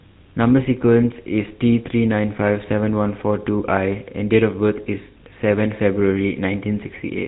Number sequence IS T three nine five seven one four two I and Date of birth IS seven February nineteen sixty eight